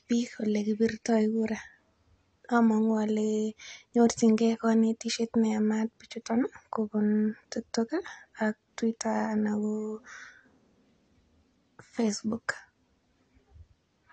biik elegibirtoo kuraa, omunguu ole nyorchingee konetisheet neyamaat bichuton iih kobuun Tiktok iih ak Twitter anan koo Facebook,